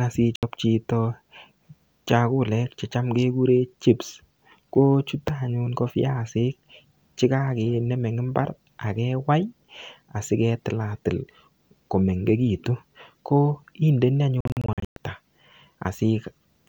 asichop chito chakulek checham kekure chips, ko chutok anyun ko viasik che kakinem eng mbar akewai, asiketilatil komeng'ekitu. Ko kindeni anyun mwaita,